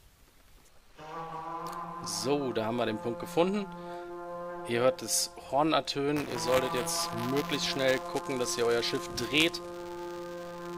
So, da haben wir den Punkt gefunden. Ihr hört das Horn ertönen. Ihr solltet jetzt möglichst schnell gucken, dass ihr euer Schiff dreht